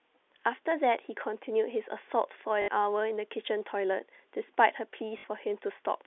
after that he continued his assault for an hour in the kitchen toilet despite her pleas for him to stop